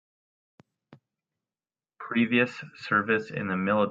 Previous service in the military